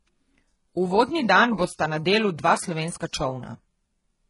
Uvodni dan bosta na delu dva slovenska čolna.